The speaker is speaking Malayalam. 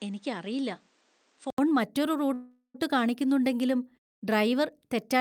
എനിക്കറിയില്ല. ഫോൺ മറ്റൊരു റൂട്ട് കാണിക്കുന്നുണ്ടെങ്കിലും ഡ്രൈവർ തെറ്റായ